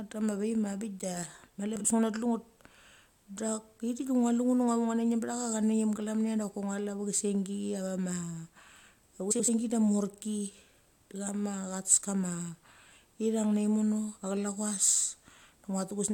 nget ma vaiheim ava bik da mali abes nguna tlu ngnet. Dak ithik de ngua lu nget de ngua na ngeim ba cha ia ka na ngeim glan da ka mini ia ngua la vechesengi. Da vam chesingi da morki de chama chates kama ithang nei nono chelochas ngua tu gusneng